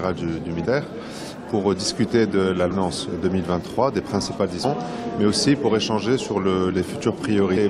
du, ministère pour discuter de la finances 2023, des principales dispositions, mais aussi pour échanger sur les futures priorités